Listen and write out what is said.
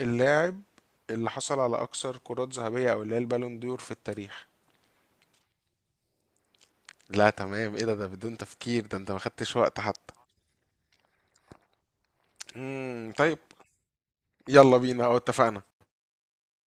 اللاعب اللي حصل على اكثر كرات ذهبية او اللي هي البالون دور في التاريخ لا تمام ايه ده ده بدون تفكير ده انت ما خدتش وقت حتى امم طيب يلا بينا اه اتفقنا